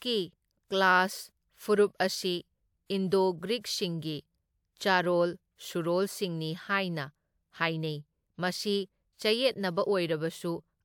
class ꯐꯨꯔꯨꯞ ꯑꯁꯤ ꯏꯟꯗꯣ ꯒ꯭ꯔꯤꯛꯁꯤꯡꯒꯤ ꯆꯥꯔꯣꯜ ꯁꯨꯔꯣꯜꯁꯤꯡꯅꯤ ꯍꯥꯏꯅ ꯍꯥꯢꯅꯩ ,ꯃꯁꯤ ꯆꯌꯦꯠꯅꯕ ꯑꯣꯏꯔꯕꯁꯨ